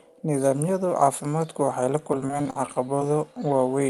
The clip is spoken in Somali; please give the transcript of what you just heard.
Nidaamyada caafimaadku waxay la kulmeen caqabado waaweyn.